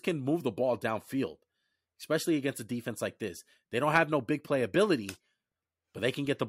can move the ball downfield, especially against a defense like this. They don't have no big playability, but they can get the